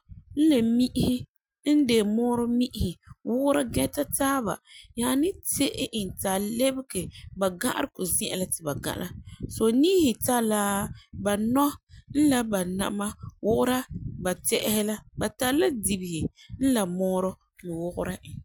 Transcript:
n la mi'isi n de muurɔ mi'isi wugera geta taaba nya ni tɛ'ɛ e ta lebege ba ga'aregɔ zi'an la ti ba gã la. So niihi tari la ba nɔ la ba nama wugera ba tɛ'ɛhi la ba tari la dibesi n la muurɔ wugera.e